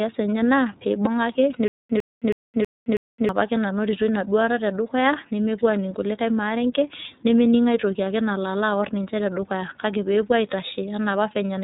kias enye naa peibung'a ake netum apake nanotito ina duata tedukuya nemepuo aaning kulikae maarenke nemening aitoki ake nalo alo aaor ninche tedukuya peepuo aitashe enaa apa